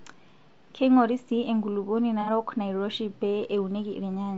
Keing'ori sii enkulupuoni narok nairoshi pee eunieki irnyanya.